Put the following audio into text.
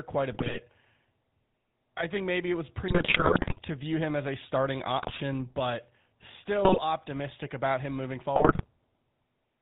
quite a bit. I think maybe it was premature to view him as a starting option, but still optimistic about him moving forward.